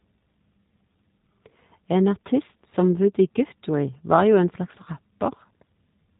En artist som Woody Guthrie var jo en slags rapper.